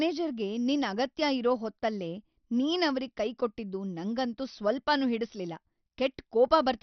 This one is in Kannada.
ಮ್ಯಾನೇಜರ್‌ಗೆ ನಿನ್‌ ಅಗತ್ಯ ಇರೋ ಹೊತ್ತಲ್ಲೇ ನೀನವ್ರಿಗ್‌ ಕೈಕೊಟ್ಟಿದ್ದು ನಂಗಂತೂ ಸ್ವಲ್ಪನೂ ಹಿಡಿಸ್ಲಿಲ್ಲ, ಕೆಟ್ಟ್‌ ಕೋಪ